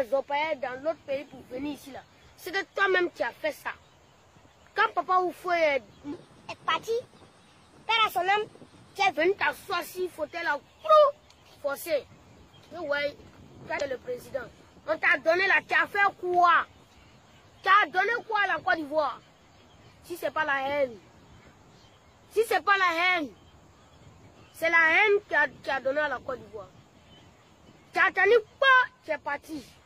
les opaïens dans l'autre pays pour venir ici, là, c'est que toi-même qui as fait ça. Quand papa ou est, est parti, père à son âme, tu es venu t'asseoir faut le la la forcé. Mais ouais, toi es le président. On t'a donné la tu as fait quoi Tu as donné quoi à la Côte d'Ivoire Si c'est pas la haine. Si c'est pas la haine, c'est la haine qui a, donné à la Côte d'Ivoire. Tu as tenu pas, tu es parti.